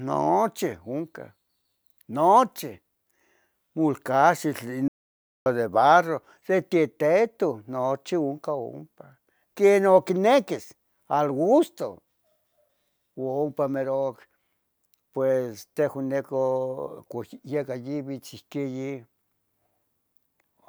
nochi ohcah, nochi molcaxitl inon de barro nochi oncan ompa quenon quinequis al gusto ompa mero oc pues teh goneco coh yeca yivitz ihquin yin